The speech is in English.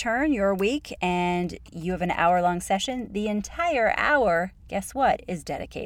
turn, your week, and you have an hour long session, the entire hour, guess what, is dedicated